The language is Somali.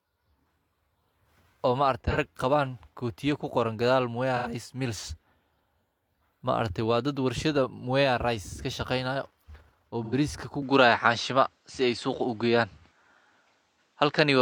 oo ma aragte rag qawan kotiyo kuqoran gadal mwea rice Mills maa aragte wa daad warshada mwea rice kasheqenayo oo bariska kugurayo xanshimo si ey suuqa ugeyan halkani